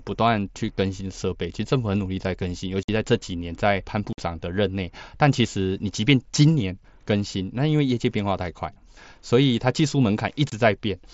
不断去更新设备，其实政府很努力在更新，尤其在这几年在潘部长的任内。但其实你即便今年更新，那因为业界变化太快。所以它技术门槛一直在变，